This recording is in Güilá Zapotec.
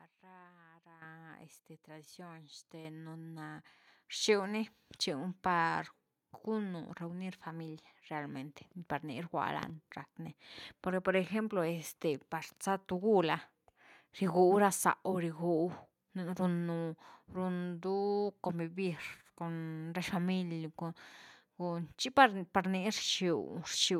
ra-ra este tradición xten nu na rxiu ni-rxiu ni par gunu reunir familia realmente, par ni rgua lani rack ni, pero por ejemplo, par za tugul ah riguiura zóh riguiu runu, rundu convivir con ra xfamiliu cun, chi pat par ni rxiu-rxiu